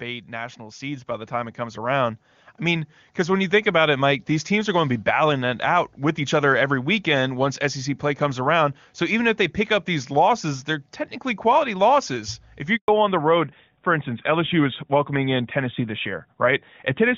eight national seeds by the time it comes around. I mean, because when you think about it, Mike, these teams are going to be battling it out with each other every weekend once SEC play comes around. So even if they pick up these losses, they're technically quality losses. If you go on the road, for instance, LSU is welcoming in Tennessee this year, right? If Tennessee